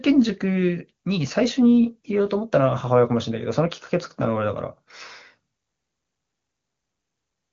験塾に最初に入れようと思ったのは母親かもしれないけど、そのきっかけ作ったのは俺だから。